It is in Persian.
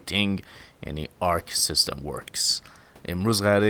فایتینگ یعنی آرک سیستم ورکس امروز قراره